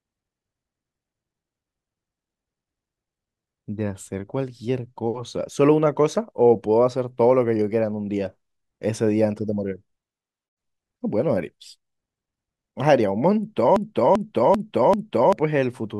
de hacer cualquier cosa, solo una cosa, o puedo hacer todo lo que yo quiera en un día, ese día antes de morir. Bueno, Ari. haría un montón. pues el futuro